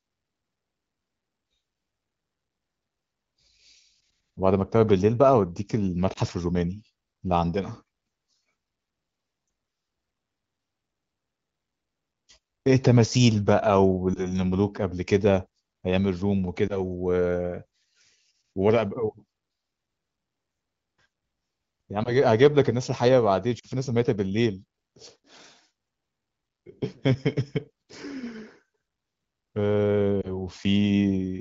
وبعد مكتبة بالليل بقى أوديك المتحف الروماني اللي عندنا إيه تماثيل بقى والملوك قبل كده أيام الروم وكده و... وورق بقى يا عم أجي- هجيب لك الناس الحقيقة بعدين شوف الناس اللي ماتت بالليل آه، وفي